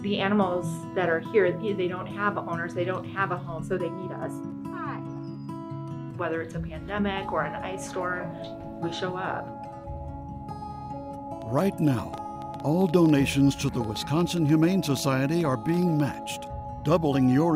The animals that are here, they don't have owners, they don't have a home, so they need us. Hi. Whether it's a pandemic or an ice storm, we show up. Right now, all donations to the Wisconsin Humane Society are being matched, doubling your